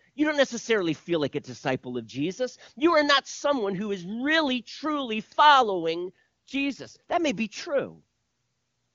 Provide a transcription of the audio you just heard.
You don't necessarily feel like a disciple of Jesus. You are not someone who is really, truly following Jesus. That may be true.